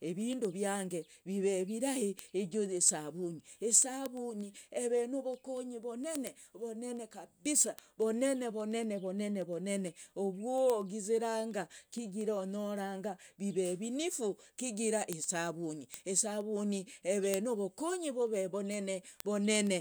vindu vyange vive virahi ijuu yisavuni. Isavuni eve novokonyi vonene, vonene kabisa, vonene, vonene, vonene. Vonene uvwogiziranga kigira onyoranga vive vinifu kigira isavuni. Isavuni eve novokonyi vove vonene, vonene,